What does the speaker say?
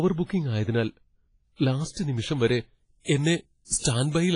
over booking ആയതിനാൽ last നിമിഷം വരെ എന്നെ സ്റ്റാൻഡ് ബൈയിൽ